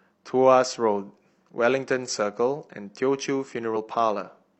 Tuas Road Wellington Circle and Teochew Funeral Parlour